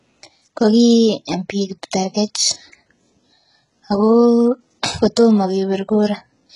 ko ki member of parliament Kiptergech ako kotomo kebir kura ko